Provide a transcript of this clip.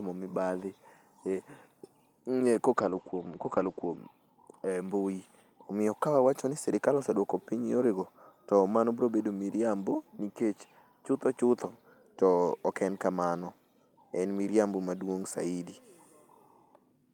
timo mibadhi kokalo kuom kokalo kuom mbui. Omiyo ka awacho ni sirkal oseduoko piny yorego, to mano biro bedo miriambo nikech chutho chutho, to ok en kamano. En miriambo maduong' saidi.